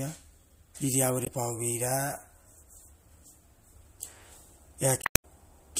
era aueroia kouepauvera eakeravi